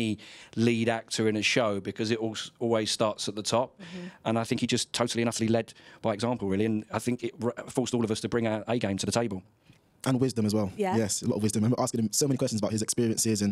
lead actor in a show because it always starts at the top, mm-hmm. and I think he just totally and utterly led by example, really. And I think it re- forced all of us to bring our A game to the table and wisdom as well. Yeah. Yes, a lot of wisdom. I remember asking him so many questions about his experiences and